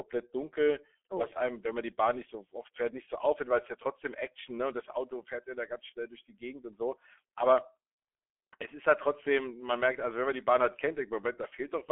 komplett dunkel, oh. was einem, wenn man die Bahn nicht so oft fährt, nicht so aufhört, weil es ja trotzdem Action, ne? Und das Auto fährt ja da ganz schnell durch die Gegend und so. Aber es ist halt trotzdem, man merkt, also wenn man die Bahn halt kennt, da fehlt doch